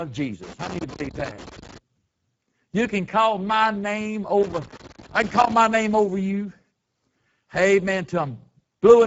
of Jesus. How many believe that? You can call my name over I can call my name over you. Hey, man, till I'm blue in